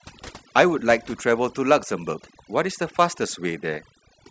I would like to travel to Luxembourg what is the fastest way there